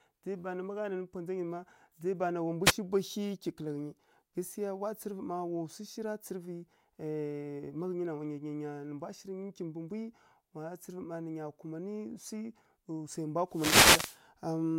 rǝ ma gha nanǝ pwa ndza nyi rǝ ma wa mbwi shi bwahyi kyi kǝla ghǝnyi gasikeya wa tsǝrǝvǝ ma wa swu shi ra tsǝrǝvǝ ma ghǝnyi na wa swu shi ra tsǝrǝvǝ, ma ghǝnyi na wa nya nggyi nǝ mbwa shirǝ ghǝnyi kimbǝ mbwi nǝ nya kumanǝ swi swai mbwa kumanǝ kyikya